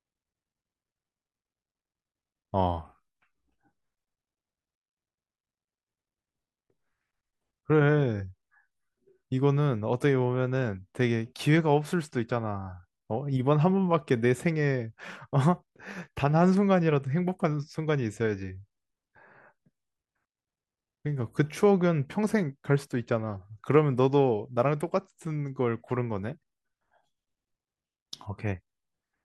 어. 그래. 이거는 어떻게 보면은 되게 기회가 없을 수도 있잖아. 어? 이번 한 번밖에 내 생에 어? 단 한순간이라도 행복한 순간이 있어야지. 그러니까 그 추억은 평생 갈 수도 있잖아. 그러면 너도 나랑 똑같은 걸 고른 거네? 오케이.